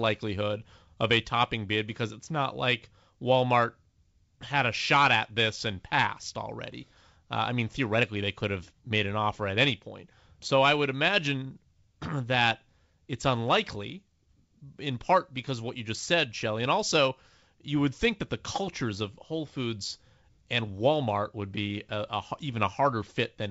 likelihood of a topping bid because it's not like Walmart had a shot at this and passed already. Uh, I mean, theoretically, they could have made an offer at any point. So I would imagine that it's unlikely, in part because of what you just said, Shelley, and also you would think that the cultures of Whole Foods and Walmart would be a, a, even a harder fit than